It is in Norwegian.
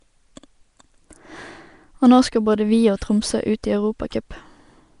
Og nå skal både vi og Tromsø ut i europacup.